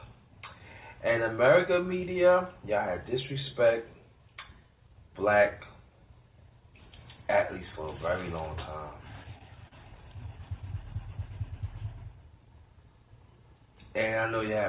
And America media, y'all had disrespect black athletes for a very long time. And I know you have